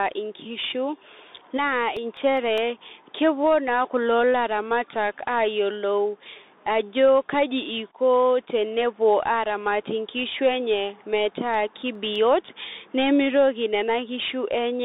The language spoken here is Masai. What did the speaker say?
nkishu naa nchere kepuo naa kulo laramatak aayilou ajo kaji iko tenepuo aaramat nkishu enye metaa kibiot nemitoki nena kishu enye